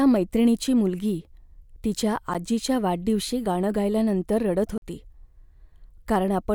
मैत्रिणीची मुलगी तिच्या आजीच्या वाढदिवशी गाणं गायल्यानंतर रडत होती, कारण आपण